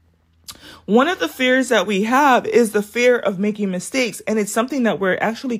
one of the fears that we have is the fear of making mistakes. And it's something that we're actually